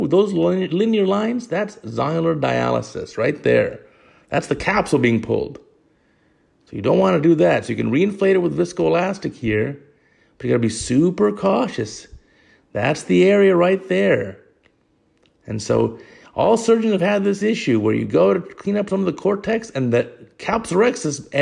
those linear lines, that's zonular dialysis right there. That's the capsule being pulled. So you don't want to do that. So you can reinflate it with viscoelastic here, but you got to be super cautious. That's the area right there. And so all surgeons have had this issue where you go to clean up some of the cortex and the capsulorhexis